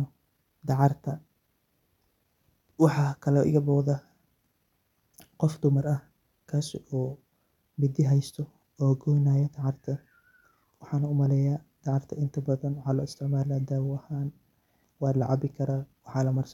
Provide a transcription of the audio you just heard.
dacar, waxakalo iga muqda qof dumar ah, sidokale dacarta waxa lo isticmali karaa dawo ahaan.